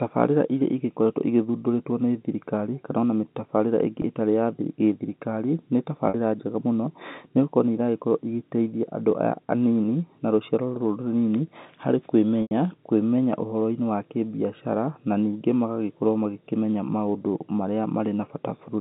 Tabarĩra iria igĩkoretwo igĩthundũrĩtwo nĩ thirikari kana ona tabarĩra ĩngĩ ĩtarĩ ya gĩthirikari nĩ tabarĩra njega mũno, nĩ gũkorwo nĩ iragĩkorwo igĩteithia andũ aya anini na rũciaro rũrũ rũnini, harĩ kwĩmenya, kwĩmenya ũhoro-inĩ wa kĩ-biacara na ningĩ magagĩkorwo magĩkĩmenya maũndũ marĩa marĩ na bata